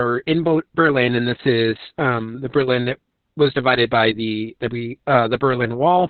are in Berlin, and this is um, the Berlin that was divided by the the uh, the Berlin Wall.